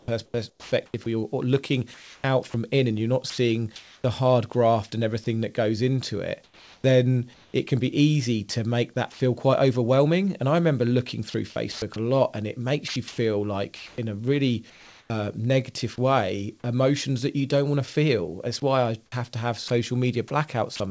pers- perspective or you're or looking out from in and you're not seeing the hard graft and everything that goes into it then it can be easy to make that feel quite overwhelming and i remember looking through facebook a lot and it makes you feel like in a really uh, negative way emotions that you don't want to feel. That's why I have to have social media blackouts